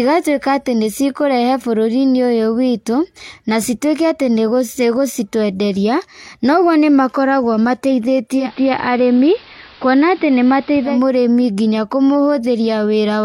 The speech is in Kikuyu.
cigatwĩka atĩ nĩcikũrehwo bũrũri-inĩ ũyũ witũ , na citwĩke atĩ nĩcigũtwenderia, na ũgwo nĩmakoragwo mateithĩtie arĩmi kuona atĩ nĩmateithagia mũrĩmi nginya kũmũhũthĩria wĩra